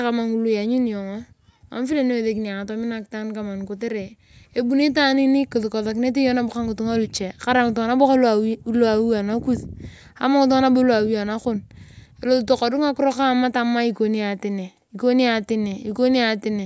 kama ngulu mam pile nieminakinia itaan kama ngini kotere kusikosakinete ka ngitunga luche. Kama ngitunga ku awi anakus ama ngitunga nabo lua awi anakon. Tokod ngakiro kama tama ikoni atine ikorii ati ne